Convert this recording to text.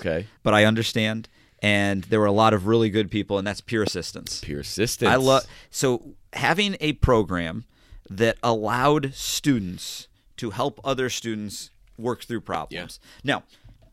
Okay. But I understand. And there were a lot of really good people, and that's Peer Assistance. Peer Assistance. I love so having a program that allowed students to help other students work through problems. Yeah. Now,